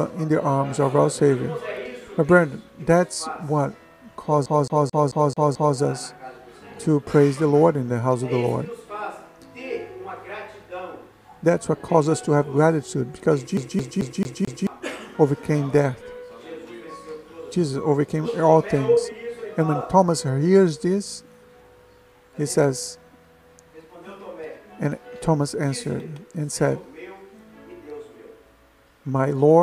in the arms of our Savior. But brethren, that's what caused us to praise the Lord in the house of the Lord. That's what caused us to have gratitude because overcame death. Jesus overcame all things. And when Thomas hears this, he says, and Thomas answered and said, My Lord